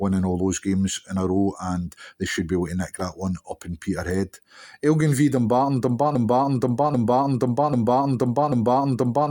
winning all those games in a row, and they should be able to nick that one up in Peterhead. Elgin v Dumbarton. Dumbarton earlier